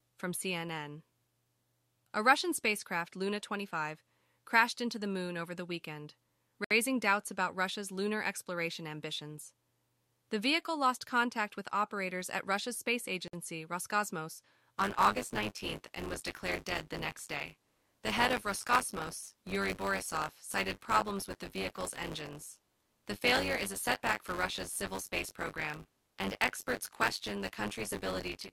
From CNN. A Russian spacecraft, Luna 25, crashed into the moon over the weekend, raising doubts about Russia's lunar exploration ambitions. The vehicle lost contact with operators at Russia's space agency, Roscosmos, on August 19th and was declared dead the next day. The head of Roscosmos, Yuri Borisov, cited problems with the vehicle's engines. The failure is a setback for Russia's civil space program, and experts question the country's ability to